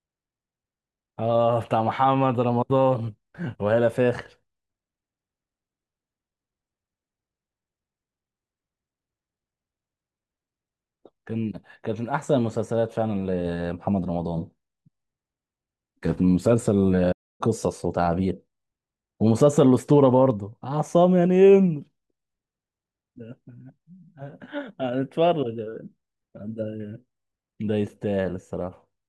اه بتاع محمد رمضان وهلا فاخر كان كانت من احسن المسلسلات فعلا لمحمد رمضان كانت مسلسل قصص وتعابير ومسلسل الاسطوره برضه عصام يا نين هنتفرج يا بنت. ده ده يستاهل الصراحة